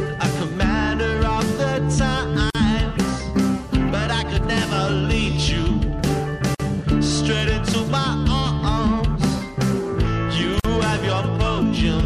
lead you straight into my arms. You have your podium,